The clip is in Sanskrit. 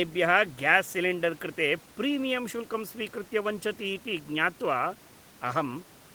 ग्यास् सिलिण्डर् कृते प्रिमियम् शुल्कं स्वीकृत्य वञ्चति इति ज्ञात्वा अहं